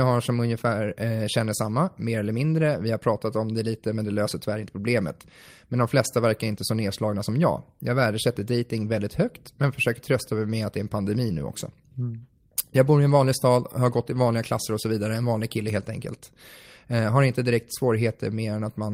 jag har som ungefär eh, känner samma, mer eller mindre. Vi har pratat om det lite, men det löser tyvärr inte problemet. Men de flesta verkar inte så nedslagna som jag. Jag värdesätter dating väldigt högt, men försöker trösta mig med att det är en pandemi nu också. Mm. Jag bor i en vanlig stad, har gått i vanliga klasser och så vidare. En vanlig kille helt enkelt. Eh, har inte direkt svårigheter mer än att man